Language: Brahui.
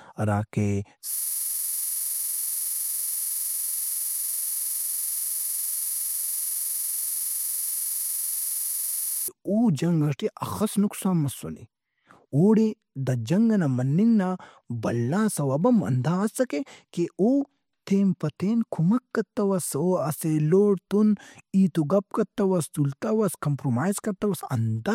ہرا سی او جنگ ئٹے ہخس نقصان مسنے۔ اوڑے دا جنگ ئنا مننگ نا بھلا سوب ہم ہندا اسکہ کہ او تین پتین کمک کتوس۔ اواسہ ایلوڑتُن ہیت و گپ کتوس، تُولتوس، کمپرومائز کتوس ہندا